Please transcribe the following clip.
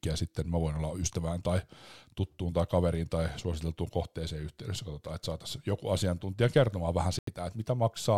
sitten, mä voin olla ystävään tai tuttuun tai kaveriin tai suositeltuun kohteeseen yhteydessä, katsotaan, että saataisiin joku asiantuntija kertomaan vähän siitä, että mitä maksaa